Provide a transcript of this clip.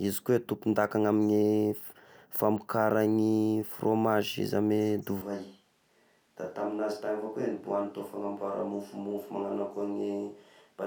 izy koa tompon-daka ny amin'ny fa- famokaragny frômazy izy ame dovay, da tamin'azy tagny avao koa niboahan'ny tô fanamboara mofomofo magnana koa ny